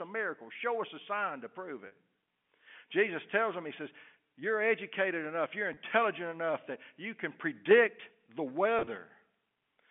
a miracle. Show us a sign to prove it. Jesus tells them, He says, You're educated enough, you're intelligent enough that you can predict the weather